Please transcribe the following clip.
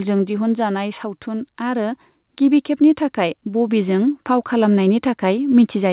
दिहनजानाय सावथुन आरो गिबिखेबनि थाखाय बबीजों फाव खालामनायनि थाखाय मिथिजायोमोन।